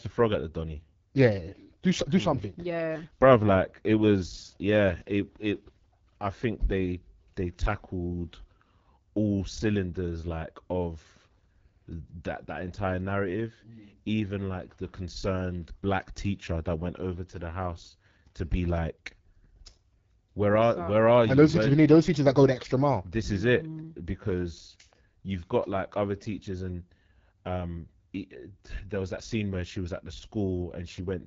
the frog at the Donny. Yeah. Do do something. Yeah. Bruv, like it was. Yeah. It it. I think they they tackled all cylinders like of that that entire narrative even like the concerned black teacher that went over to the house to be like where are where are you and those teachers where, need those teachers that go the extra mile this is it mm. because you've got like other teachers and um there was that scene where she was at the school and she went